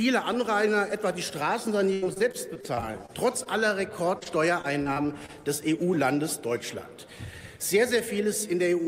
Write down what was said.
viele Anrainer etwa die Straßensanierung selbst bezahlen, trotz aller Rekordsteuereinnahmen des EU-Landes Deutschland. Sehr, sehr vieles in der